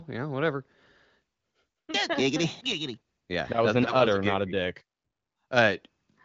yeah, whatever. giggity, giggity. Yeah, that was an that utter, was a not a dick. Uh,